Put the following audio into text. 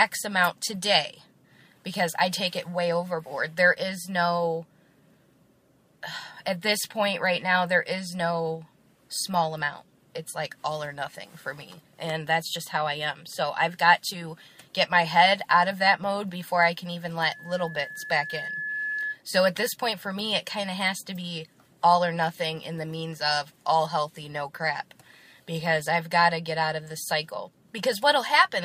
X amount today because I take it way overboard. There is no, at this point right now, there is no small amount. It's like all or nothing for me. And that's just how I am. So I've got to get my head out of that mode before I can even let little bits back in. So at this point for me, it kind of has to be all or nothing in the means of all healthy, no crap, because I've got to get out of this cycle. Because what'll happen,